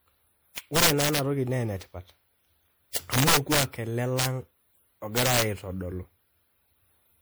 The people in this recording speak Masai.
ore naa ena toki naa ene tipat amu orkwa ele lang' egirae aitodolu